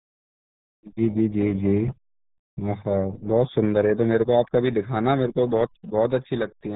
जी जी जी जी हाँ बहुत सुंदर है तो मेरे को आप कभी दिखाना मेरे को बहुत बहुत अच्छी लगती हैं